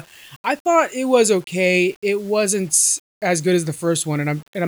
I thought it was okay. It wasn't as good as the first one, and I'm and